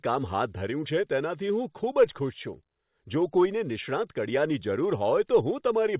કામ હાથ ધર્યું છે તેનાથી હું ખૂબ જ ખુશ છું. જો કોઈને નિષ્ણાંત કડિયાની જરૂર હોય, તો હું તમારી